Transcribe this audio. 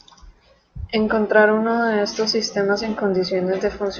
Encontrar uno de estos sistemas en condiciones de